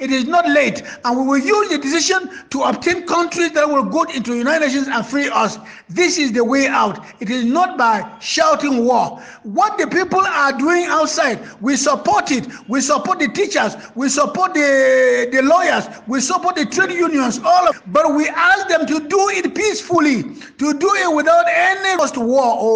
It is not late. And we will use the decision to obtain countries that will go into the United Nations and free us. This is the way out. It is not by shouting war. What the people are doing outside, we support it. We support the teachers. We support the, the lawyers. We support the trade unions, all of But we ask them to do it peacefully, to do it without any recourse to war